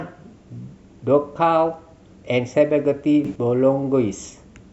Dhokla and Spaghetti Bolognese